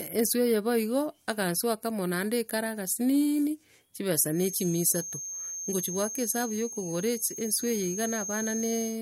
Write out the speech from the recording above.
enswe eye bo igo, agaenswe akamo naende kare agasiniini, chibesa ne chimia isato. Ngochi goaka esabu yio kogora ens- enswe eye iga na abana ne-